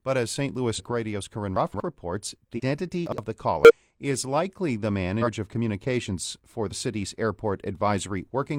But as St. Louis Radio's Corinne Ruff reports, identity of the caller is likely the man charge of communications for city's Airport Advisory Working